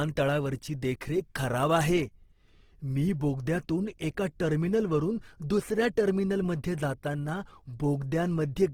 विमानतळावरची देखरेख खराब आहे. मी बोगद्यातून एका टर्मिनलवरून दुसऱ्या टर्मिनलमध्ये जाताना, बोगद्यांमध्ये